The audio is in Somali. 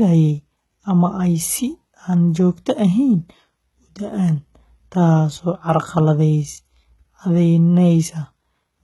filayay ama ay si aan joogto ahayn u da’aan, taasoo carqaladaynaysa